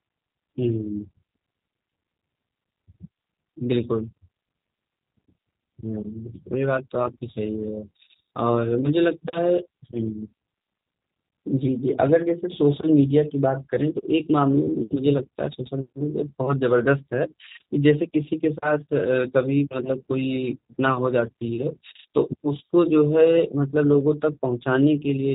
हुँ, बिल्कुल। हुँ, ये बात तो आपकी सही है और मुझे लगता है हुँ। जी जी अगर जैसे सोशल मीडिया की बात करें तो एक मामले में मुझे लगता है सोशल मीडिया बहुत जबरदस्त है कि जैसे किसी के साथ अ, कभी मतलब कोई घटना हो जाती है तो उसको जो है मतलब लोगों तक पहुंचाने के लिए